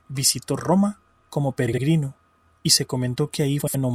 visitó Roma como peregrino y se comentó que ahí fue